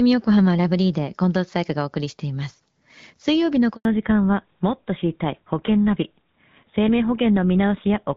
横浜ラブリーで近藤彩花がお送りしています。水曜日のこの時間は、もっと知りたい保険ナビ。生命保険の見直しやお